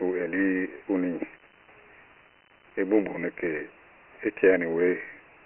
elí ɛɖí úni nyí íbùbù ne kè íkeanì wèe